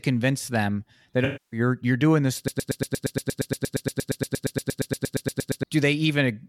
convince them that you're you're doing this thing do they even